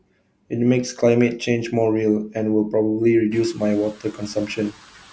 IT makes climate change more real and will probably reduce my water consumption